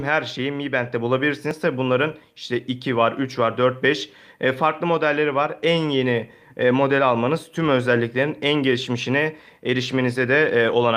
her şeyi Mi Band'de bulabilirsiniz. Tabi bunların işte 2 var, 3 var, 4, 5 e, farklı modelleri var. En yeni e, model almanız tüm özelliklerin en gelişmişine erişiminize de e, olanak